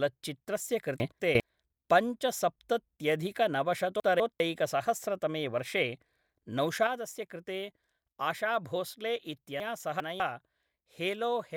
चलच्चित्रस्य कृते, पञ्चसप्तत्यधिकनवशतोत्तरैकसहस्रतमे वर्षे नौशादस्य कृते, आशा भोसले इत्यनया सह हेलो